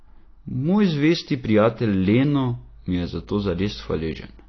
Moj zvesti prijatelj Leno, mi je zato zares hvaležen.